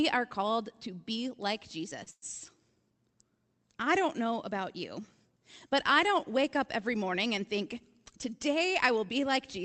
are called to be like Jesus. I don't know about you, but I don't wake up every morning and think, today I will be like